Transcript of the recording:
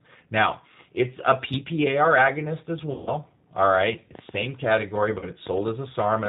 Now, it's a PPAR agonist as well. All right, same category, but it's sold as a SARM,